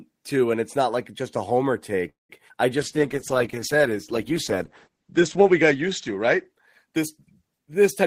too, and it's not like just a homer take. I just think it's like I said is like you said, this what we got used to, right? This this type